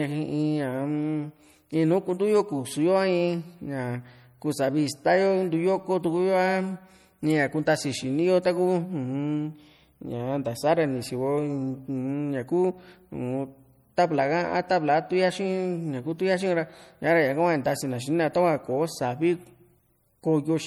in ña in nùù kuntu yo kusu yo a in ña kusavi ista yo ntu yoko tuku yo a ii´a kuntasi xini yo a taku u-m ña ntasara ni sío ñaku tabla ka a tbla a tu yaxi´n ñakuu tu yaxin ka´ra ña´ra ñaka hua ni ntasina xini na tahua ko savi ko´yo